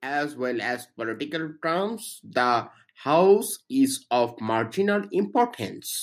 as well as political terms, the House is of marginal importance.